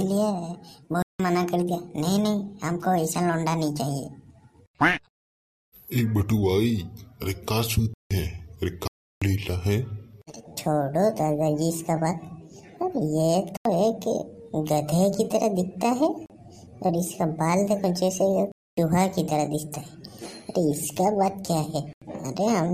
इसीलिए मना कर दिया नहीं नहीं हमको ऐसा लौंडा नहीं चाहिए एक बटू आई अरे कहा सुनते हैं अरे कहा रही है छोड़ो दादाजी इसका बात ये है कि गधे की तरह दिखता है और इसका बाल देखो जैसे चूहा की तरह दिखता है अरे इसका बात क्या है अरे हमने